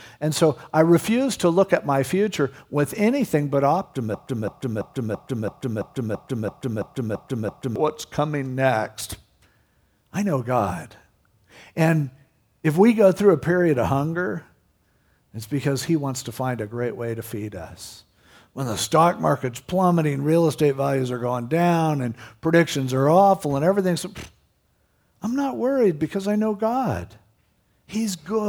And so I refuse to look at my future with anything but optimism. what's coming next. I know God. And if we go through a period of hunger, it's because He wants to find a great way to feed us. When the stock market's plummeting, real estate values are going down, and predictions are awful, and everything's. I'm not worried because I know God. He's good.